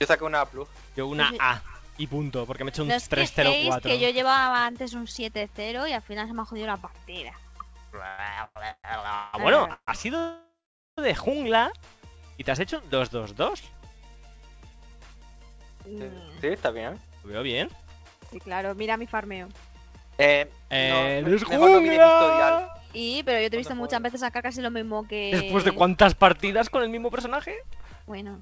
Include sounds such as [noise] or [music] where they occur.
Yo saqué una A Yo una A. Y punto, porque me he hecho un 3-0-4. Que, que yo llevaba antes un 7-0 y al final se me ha jodido la partida. [laughs] Bueno, has sido de jungla y te has hecho 2-2-2. Mm. Sí, está bien. Lo veo bien. Sí, claro, mira mi farmeo. Eh, eh y, pero yo te he visto muchas veces sacar casi lo mismo que. ¿Después de cuántas partidas con el mismo personaje? Bueno.